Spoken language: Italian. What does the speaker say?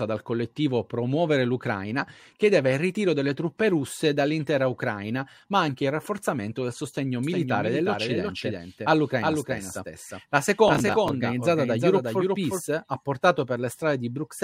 dal collettivo Promuovere l'Ucraina, chiedeva il ritiro delle truppe russe dall'intera Ucraina, ma anche il rafforzamento del sostegno militare dell'Occidente all'Ucraina stessa. La seconda, organizzata da Europe for Peace, ha portato per le strade di Bruxelles